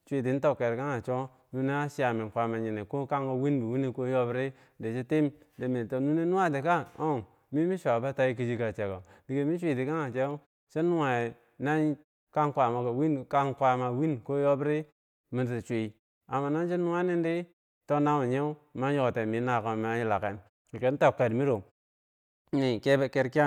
chiwiti tok- ker khanye cho, nune a chiyamen kwama yinew ko kango win bi winerine ko yob ri dichi tim di min to nune nuwa ti ka o mimi, suwabo tai, kichi ka chekko, miki cha nuwayeh no kag kwama kowin mkang kwaama ko ko koyob ri miti suyi amma no chin nuwanin di, ta na wunyeu man yoten mi nako in yilaken, kin tok kermirow miki kebo ker